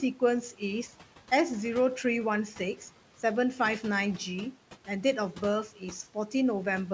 sequence is S zero three one six seven five nine G and date of birth is fourteen November